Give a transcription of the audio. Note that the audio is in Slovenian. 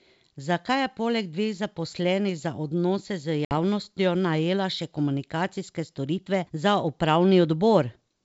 Zakaj je poleg dveh zaposlenih za odnose z javnostjo najela še komunikacijske storitve za upravni odbor?